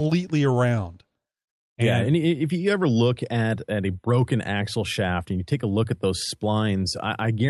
completely around. And yeah, and if you ever look at, at a broken axle shaft and you take a look at those splines, I, I